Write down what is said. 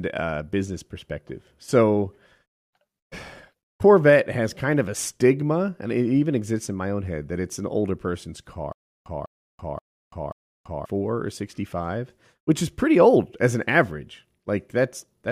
uh, business perspective. So Corvette has kind of a stigma, and it even exists in my own head that it's an older person's car. 64 or 65, which is pretty old as an average. Like that's